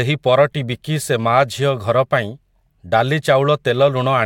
ସେହି ପରଟି ବିକି ସେ ମାଆ ଝିଅ ଘରପାଇଁ, ଡ଼ାଲି ଚାଉଳ ତେଲ ଲୁଣ